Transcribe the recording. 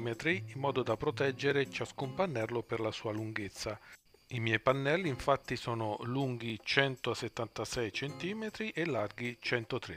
in modo da proteggere ciascun pannello per la sua lunghezza. I miei pannelli infatti sono lunghi 176 cm e larghi 113